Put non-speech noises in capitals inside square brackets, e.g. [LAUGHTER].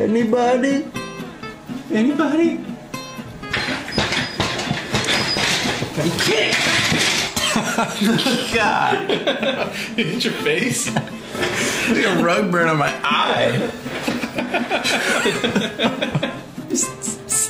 Anybody? Anybody? Are you kidding? God! [LAUGHS] Hit your face. like a rug burn on my eye.